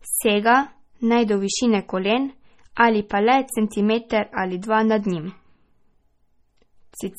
Sega naj do višine kolen ali pa le centimeter ali dva nad njimi,